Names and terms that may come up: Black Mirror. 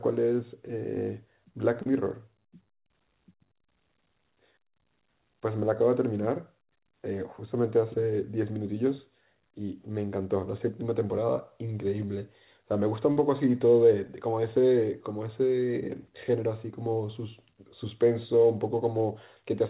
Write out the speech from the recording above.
cuál es eh, Black Mirror. Pues me la acabo de terminar eh, justamente hace 10 minutillos y me encantó. La séptima temporada, increíble. O sea, me gusta un poco así todo de, de como ese, como ese género así como sus, suspenso, un poco como que te hace